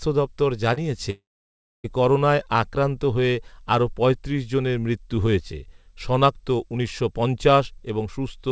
দফতর জানিয়েছে, করোনায় আক্রান্ত হয়ে আরও পঁয়ত্রিশ জনের মৃত্যু হয়েছে। শনাক্ত উনিশশো পঞ্চাশ এবং সুস্থ